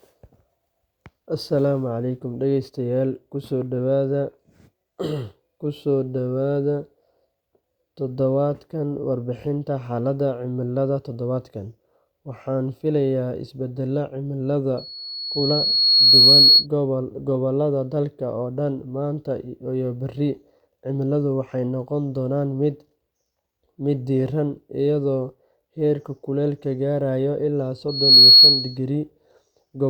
warbixinta xalada cimiladha tadabadka